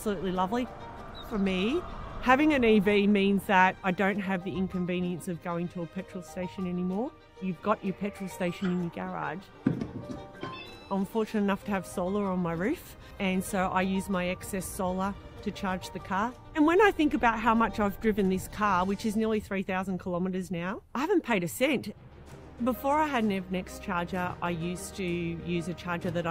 absolutely lovely. For me, Having an EV means that I don't have the inconvenience of going to a petrol station anymore. You've got your petrol station in your garage. I'm fortunate enough to have solar on my roof, and so I use my excess solar to charge the car. And when I think about how much I've driven this car, which is nearly 3,000 kilometres now, I haven't paid a cent. Before I had an Evnex charger, I used to use a charger that